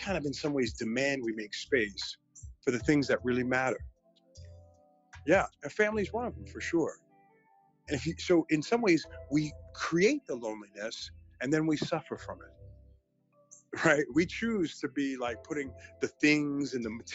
kind of in some ways demand we make space for the things that really matter yeah and family is one of them for sure and if you, so, in some ways, we create the loneliness and then we suffer from it right? We choose to be like putting the things and the